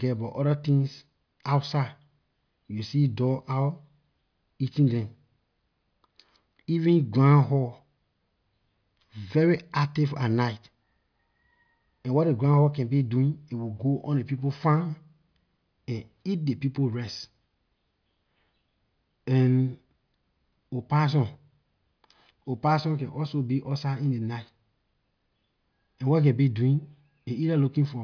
about orda things outside, you will see dog out eating them. Even groundhog, very active at night and what the groundhog can be doing it will go on ley people farm and eat ley people rice and opossum opossum can also be outside in ley night and what it can be doing it either looking for